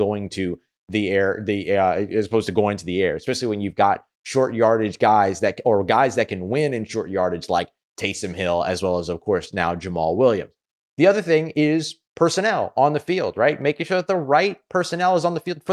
going to the air, the uh, as opposed to going to the air, especially when you've got short yardage guys that or guys that can win in short yardage like Taysom Hill, as well as of course now Jamaal Williams. The other thing is personnel on the field, right? Making sure that the right personnel is on the field for